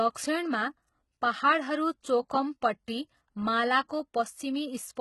दक्षिणमा, पाहाडहरू चोक्कमपट्टी मालाको पश्चिमी